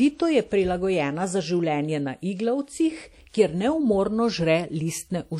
je prilagojena za življenje na iglavcih, kjer neumorno žre listne